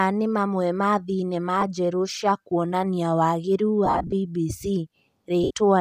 nĩ mamwe ma thinema njerũ cia kũonania wageru wa BBC rĩĩtuainĩ